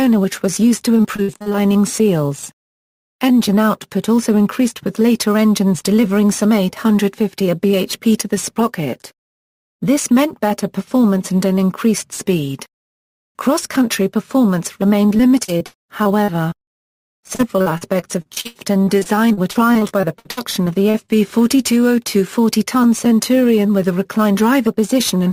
which was used to improve the lining seals. Engine output also increased with later engines delivering some 850 bhp to the sprocket. This meant better performance and an increased speed. Cross-country performance remained limited, however, Several aspects of Chieftain design were trialed by the production of the FV-4202 40-ton Centurion with a reclined driver position and